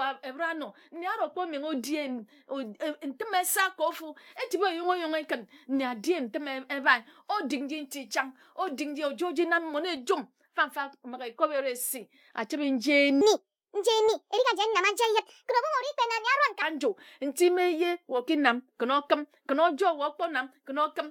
obhəre ano nne a ro kpo menghe o di eyim ntən esa ka ofu. E chəbhe yungha o yunghe kən nne a di eyim ntəm ebha o dik nji nti chang o dik oji oji nam mmon ejum mfanfa məghe kob eresi a chəbhe nje eni. Erik aji e nama nje yər kən ebhu we or na ane kpe aron ka nju nti mma eye we oki nam kən o kəm kən o jo